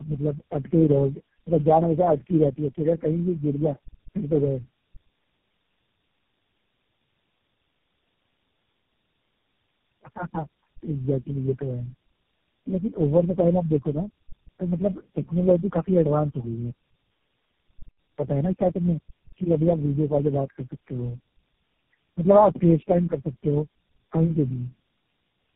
मतलब अटके ही रहोगे मतलब जान हमेशा अटकी रहती है कि अगर कहीं भी गिर गया फिर तो गए एग्जैक्टली exactly, ये तो है लेकिन ओवर द टाइम आप देखो ना तो मतलब टेक्नोलॉजी काफी एडवांस हो गई है पता है ना स्टार्टिंग में कि अभी आप वीडियो कॉल पे बात कर सकते हो मतलब आप फेस टाइम कर सकते हो कहीं पे भी